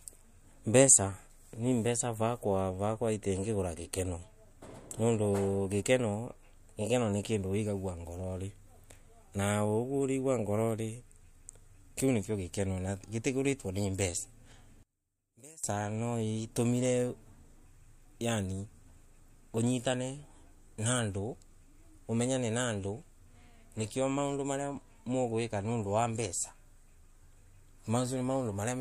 Mbeca. nimbeca vakwa itingigura gikeno. Nondu gikeno ni kindu wigaga ngorori. Nauguo uraigua ngorori. kiu nikio hgikeno na gitiguritwe ni mbeca. Mbeca nwaitumire yaani unitane na andu. umenyane naandu nikio maundu maria mugwika nondu wa mbeca maunimo